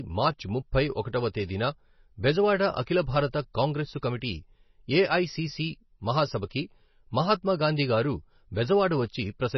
మార్చి ముప్పై ఒకటవ తేదీన బెజవాడ అఖిల భారత కాంగ్రెస్సు కమిటీ ఎఐసిసి మహాసభకి మహాత్మా గాంధీ గారు బెజవాడ వచ్చి